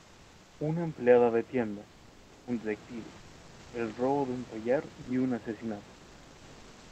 Una empleada de tienda, un detective, el robo de un collar y un asesinato.